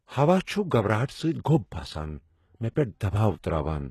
ہوا چھُ گھبراہٹ سۭتۍ گۄب باسان ، مے٘ پیٹھ دباو تر٘اوان ۔